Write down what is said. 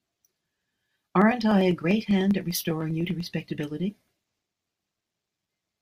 Aren’t I a great hand at restoring you to respectability?